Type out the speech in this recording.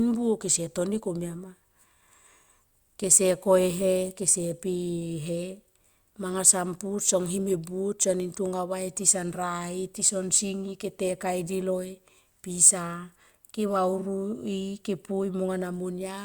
buo kese toni komia ma. Kese ko i e he pe e he manga son pu son him e buo tisan rai tson singi ke te kaidi lon pisa ke vauri i ke poi monga na monia.